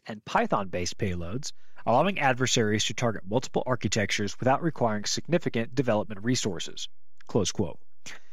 and Python based payloads, allowing adversaries to target multiple architectures without requiring significant development resources. Close quote.